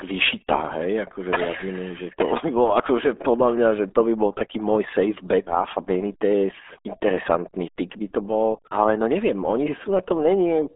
vyšitá, hej? Akože viac menej, že to by bol akože podľa mňa, že to by bol taký môj safe bet. Rafa Benitez, interesantný pick by to bol. Ale no neviem, oni sú na tom není